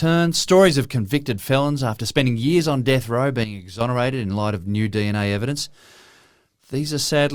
overturned, stories of convicted felons after spending years on death row being exonerated in light of new DNA evidence. These are sadly